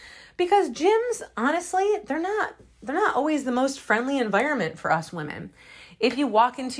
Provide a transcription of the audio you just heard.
because gyms, honestly, they're not they're not always the most friendly environment for us women. If you walk into